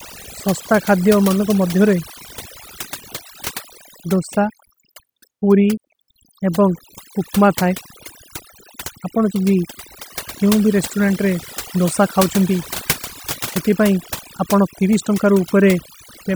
ସସ୍ତା ଖାଦ୍ଯାଵ ମନନ କୋ ମଦ୍ଯୋରେ ଦୋସ୍ସା। ପୂରୀ ଏବଂଗ ଉପମା ଥାଈ ଆପନ ଜଦୀ କ୍ଯୋଂ ଭୀ ରେସ୍ଟୋରେଂଟ ରେ। ଦୋସ୍ସା ଖାଓ ଚୂଂଦୀ ସେତି ଭାଈ ଆପନ ତୀରୀଶ ଟଂକାରୂ ଉପରେ।